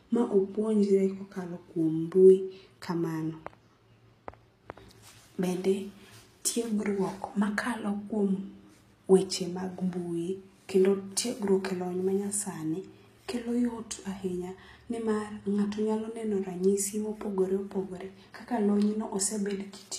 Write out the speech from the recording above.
ma opuonjre kokalo kuom mbui kamano. Bende tiegruok makalo kuom weche mag mbui, kendo tiegruok e lony manyasani kelo yot ahinya nimar ng'ato nyalo neno ranyisi mopogore opogore kaka lonyno osebed